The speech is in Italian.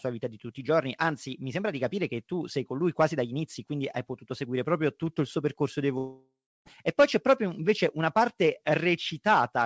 sua vita di tutti i giorni, anzi mi sembra di capire che tu sei con lui quasi dagli inizi, quindi hai potuto seguire proprio tutto il suo percorso di e poi c'è proprio invece una parte recitata,